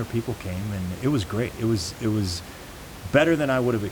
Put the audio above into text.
people came, and it was great. It was it was better than I would have